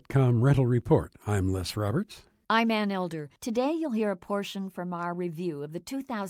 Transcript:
rental report. I'm Les Roberts. I'm Ann Elder. Today you'll hear a portion from our review of the